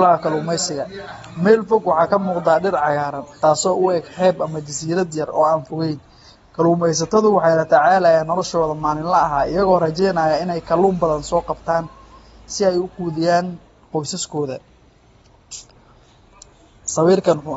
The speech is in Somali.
howlaha kalluumeysiga. Meel fog waxaa ka muuqda dhir cagaaran, taasoo u eg xeeb ama jasiirad yar oo aan fogeyn. Kalluumeysatadu waxay la tacaalayaan noloshooda maalinlaha ah iyagoo rajeynaya in ay kalluun badan soo qabtaan si ay u quudiyaan qoysaskooda. Sawirkan wuxuu